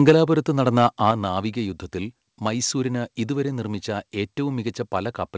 മംഗലാപുരത്ത് നടന്ന ആ നാവിക യുദ്ധത്തിൽ മൈസൂരിന് ഇതുവരെ നിർമ്മിച്ച ഏറ്റവും മികച്ച പല